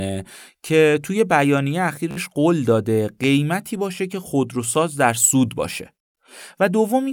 که توی بیانیه اخیرش قول داده قیمتی باشه که خودروساز در سود باشه و دوم